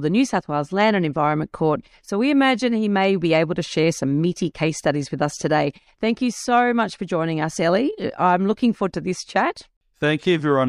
the New South Wales Land and Environment Court, so we imagine he may be able to share some meaty case studies with us today. Thank you so much for joining us, Eli. Uh, I'm looking forward to this chat. Thank you, Veronica,